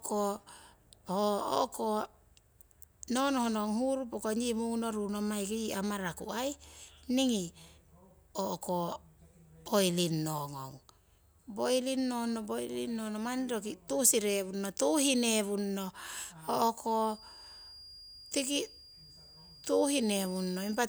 o'ko no nohno ong huuru pokong yii mungonoru nommaiki amaraku aii ningi o'ko boiling nongong, boiling nonno, boiling nonno manni roki tuu sirewunno, tuu iinihewunnno o'ko tiki impa